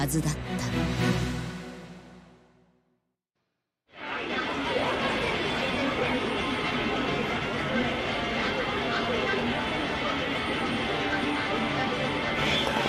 ずだった